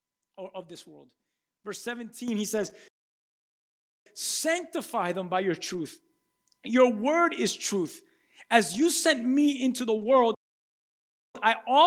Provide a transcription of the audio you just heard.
or of this world. Verse 17, he says, Sanctify them by your truth. Your word is truth. As you sent me into the world, I